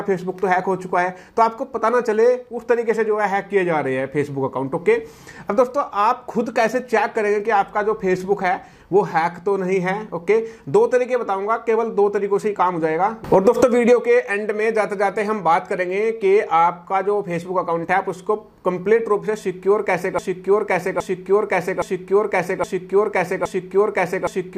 Facebook तो hack हो चुका है तो आपको पता ना चले उस तरीके से जो है हैक किए जा रहे हैं फेसबुक अकाउंट ओके अब दोस्तों आप खुद कैसे चेक करेंगे कि आपका जो फेसबुक है वो हैक तो नहीं है ओके दो तरीके बताऊंगा केवल दो तरीकों से ही काम हो जाएगा और दोस्तों वीडियो के एंड में जाते जाते हम बात करेंगे कि आपका जो फेसबुक अकाउंट है आप उसको कंप्लीट रूप से सिक्योर कैसे कर शुरू